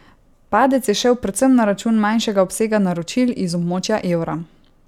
Padec je šel predvsem na račun manjšega obsega naročil iz območja evra.